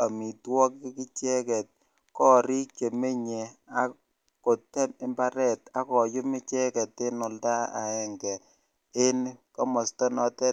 omitwokik icheket korik chemenye ak kotet imbaret ak koyum icheket en olda aenge en komosto notet